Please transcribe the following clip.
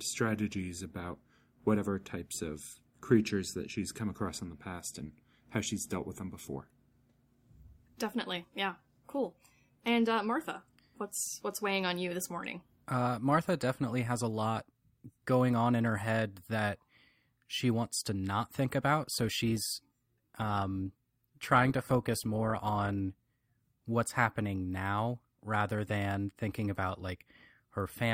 strategies about whatever types of creatures that she's come across in the past and how she's dealt with them before. Definitely. Yeah. Cool. And uh, Martha, What's what's weighing on you this morning? Uh, Martha definitely has a lot going on in her head that she wants to not think about, so she's um, trying to focus more on what's happening now rather than thinking about like her